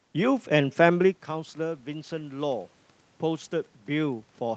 youth and family counsellor Vincent Law posted bail for